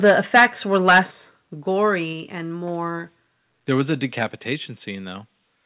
the effects were less gory and more. There was a decapitation scene though.